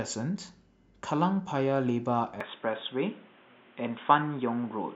Crescent Kallang Paya Lebar Expressway and fan Yoong Road